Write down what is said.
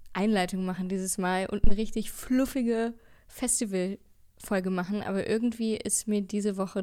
Einleitung machen dieses Mal und eine richtig fluffige Festival-Folge machen, aber irgendwie ist mir diese Woche